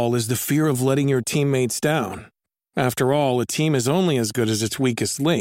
is the fear of letting your teammates down. After all, a team is only as good as its weakest link,